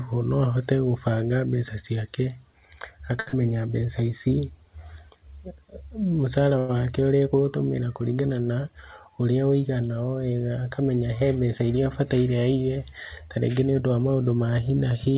no ahote gũbanga mbeca ciake, akamenya mbeca ici, mũcara wake ũrĩa ekũũtũmĩra kũringana na ũrĩa ũigana o wega, akamenya he mbeca iria abataire iage ta rĩngĩ nĩ ũndũ wa maũndũ ma hi nahi,